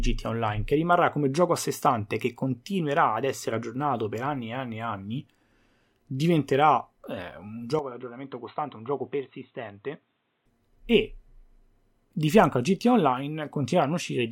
GTA Online che rimarrà come gioco a sé stante, che continuerà ad essere aggiornato per anni e anni e anni, diventerà eh, un gioco di aggiornamento costante, un gioco persistente e di fianco a GTA Online continueranno a uscire